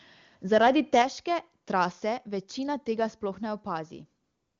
Zaradi težke trase večina tega sploh ne opazi.